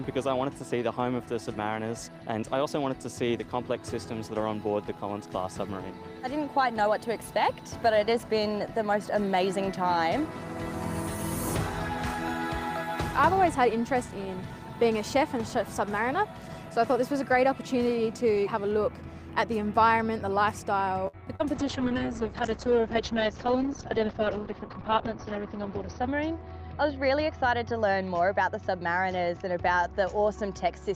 because I wanted to see the home of the submariners and I also wanted to see the complex systems that are on board the Collins class submarine. I didn't quite know what to expect but it has been the most amazing time. I've always had interest in being a chef and a chef submariner, so I thought this was a great opportunity to have a look at the environment, the lifestyle. The competition winners have had a tour of HMAS Collins, identified all the different compartments and everything on board a submarine. I was really excited to learn more about the submariners and about the awesome tech